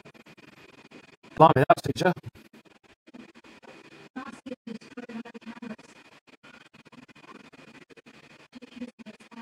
Blimey, that's was teacher.